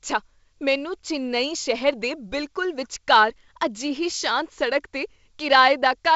ਅੱਛਾ! ਮੈਨੂੰ ਚੇਨੱਈ ਸ਼ਹਿਰ ਦੇ ਬਿਲਕੁਲ ਵਿਚਕਾਰ ਅਜਿਹੀ ਸ਼ਾਂਤ ਸੜਕ 'ਤੇ ਕਿਰਾਏ ਦਾ ਘਰ